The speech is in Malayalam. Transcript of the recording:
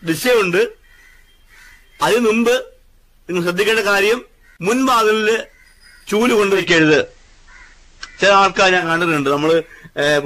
ദിശയുണ്ട് അതിനു മുമ്പ് നിങ്ങൾ ശ്രദ്ധിക്കേണ്ട കാര്യം മുൻവാതിലിൽ ചൂല് കൊണ്ട് വെക്കരുത് ചില ആൾക്കാർ ഞാൻ കണ്ടിട്ടുണ്ട് നമ്മൾ